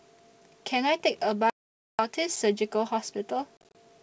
Can I Take A Bus Fortis Surgical Hospital